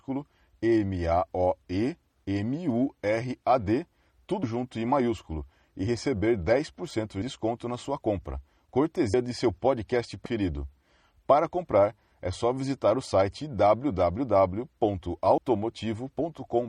M-A-O-E-M-U-R-A-D, tudo junto em maiúsculo, e receber 10% de desconto na sua compra cortesia de seu podcast preferido. Para comprar, é só visitar o site www.automotivo.com.br,